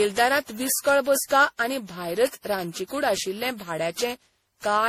दारांत विसकळ बसका आनी भायरच रांदचीकूड आशिल्लें भाड्याचें कांय